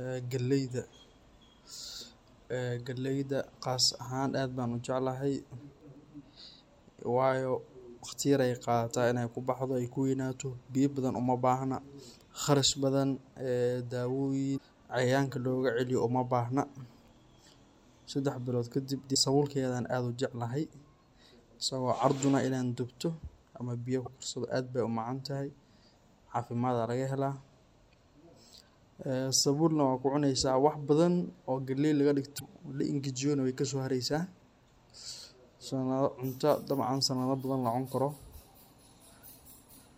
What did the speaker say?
ee galeyda, ee galeyda qaas ahan aad ba u jeclaxay, wayo wagti yar ay qadataa inay kubaxdo ay kweynato, biya badan abahna, qarash badan , dawoyin cayayanka logaceliyo umabhna, sadex bilot kadib sabulkedanah aad an ujeclaxay, asago carduun ah ina dubtoo, ama biya kukarsado, aad bay umacantaxay, cafimad aya lagaxella, ee sabulna waxa kucuneysaa wax badan o galey lagadigto laengajiyo nah waykasohareysaa, wa cunta dabcan sanada badan lacunikaroo.